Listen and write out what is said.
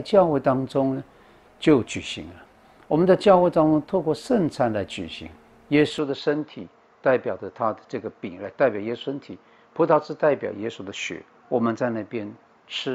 教会当中呢，就举行了。我们的教会当中，透过圣餐来举行，耶稣的身体代表着他的这个饼来代表耶稣身体，葡萄汁代表耶稣的血。我们在那边吃、